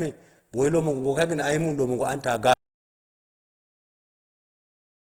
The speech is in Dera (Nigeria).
me bo woi lowo mongo, bo woka gɨn ayimm lowo mongo anni taa